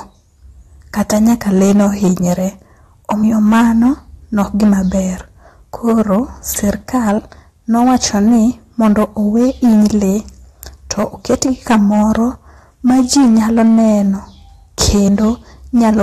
kata nyaka lee no hinyre. Omiyo mano nokgimaber koro sirkal nowachoni mondo owe hiny lee to oketgi kamoro ma ji nyalo neno kendo nyalo